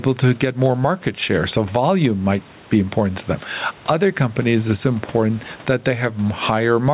able to get more market share so volume might be important to them. Other companies, it's important that they have higher